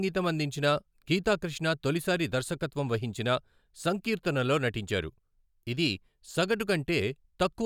సంగీతం అందించిన, గీతాకృష్ణ తొలిసారి దర్శకత్వం వహించిన సంకీర్తనలో నటించారు, ఇది సగటు కంటే తక్కువ